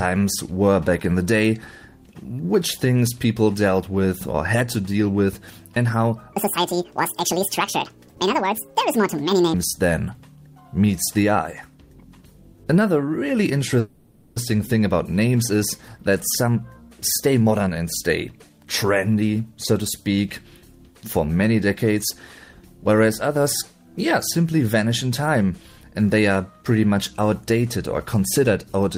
times were back in the day, which things people dealt with or had to deal with, and how a society was actually structured. In other words, there is more to many names than meets the eye. Another really interesting thing about names is that some stay modern and stay trendy, so to speak, for many decades, whereas others, yeah, simply vanish in time and they are pretty much outdated or considered